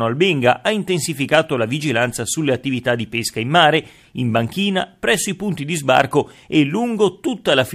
Albenga ha intensificato la vigilanza sulle attività di pesca in mare, in banchina, presso i punti di sbarco e lungo tutta la